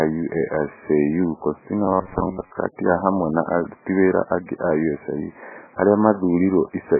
ũASũ Constantine Wasonga gati hamwe na aruti wira angi a ũASũ aria mathurirwo ica